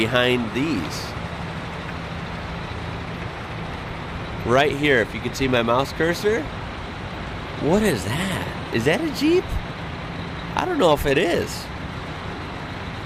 behind these? Right here, if you can see my mouse cursor. What is that? Is that a Jeep? I don't know if it is.